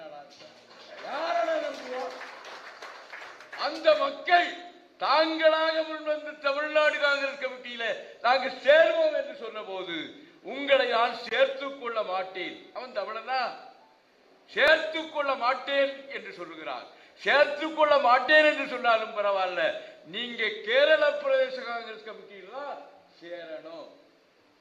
இவனாடா யாரோ நம்புவோம் அந்த மக்கள் தாங்களாக முன்வந்து தமிழ்நாடு காங்கிரஸ் கமிட்டியில நாங்க சேர்வோம் என்று சொன்ன போது உங்களை நான் சேர்த்துக் கொள்ள மாட்டேன் அவன் தமிழனா சேர்த்து கொள்ள மாட்டேன் என்று சொல்லுகிறான் சேர்த்து கொள்ள மாட்டேன் என்று சொன்னாலும் பரவாயில்ல நீங்க கேரள பிரதேச காங்கிரஸ் கமிட்டியில் சேரணும்